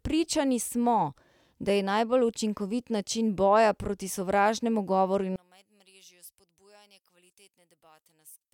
Prepričani smo, da je najbolj učinkovit način boja proti sovražnemu govoru na medmrežju spodbujanje kvalitetne debate na